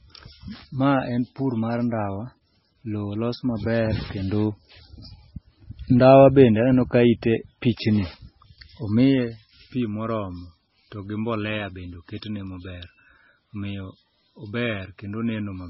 Ma en pur mar ndawa, lowo olos maber kendo ndawa bende aneno ka ite pichni, omiye pi moromo to gi mbolea bende oketne maber omiyo ober kendo oneno